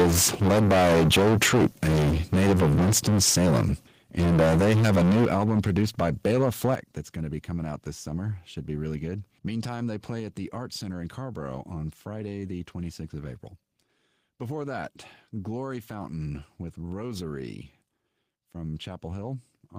is led by Joe Troop, a native of Winston-Salem. And uh, they have a new album produced by Bela Fleck that's going to be coming out this summer. Should be really good. Meantime, they play at the Art Center in Carrboro on Friday, the 26th of April. Before that, Glory Fountain with Rosary from Chapel Hill